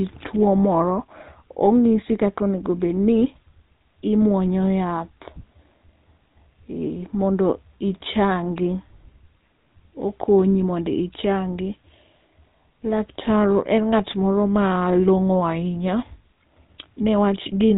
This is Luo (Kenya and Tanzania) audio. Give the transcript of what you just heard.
two moro ongísi kaka onego bed ni imwonyo yath. E. Mondo ichangi. Okonyi mondo ichangi. Laktar en ngát moro ma longó ahinya, ne wach gin